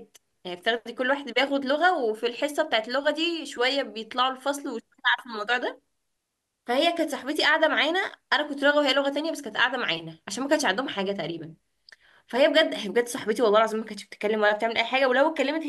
يعني بتاخدي كل واحد بياخد لغة وفي الحصة بتاعت اللغة دي شوية بيطلعوا الفصل وشوية عارفة الموضوع ده فهي كانت صاحبتي قاعدة معانا انا كنت لغة وهي لغة تانية بس كانت قاعدة معانا عشان ما كانش عندهم حاجة تقريبا فهي بجد هي بجد صاحبتي والله العظيم ما كانتش بتتكلم ولا بتعمل اي حاجه ولو اتكلمت